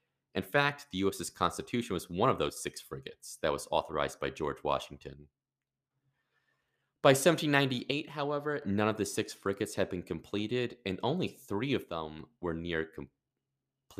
In fact, the U.S.'s Constitution was one of those six frigates that was authorized by George Washington. By 1798, however, none of the six frigates had been completed, and only three of them were near